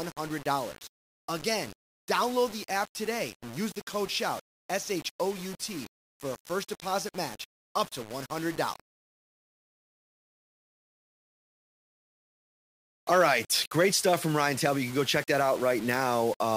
$100. Again, download the app today and use the code SHOUT, S H O U T, for a first deposit match up to $100. All right. Great stuff from Ryan Talbot. You can go check that out right now uh,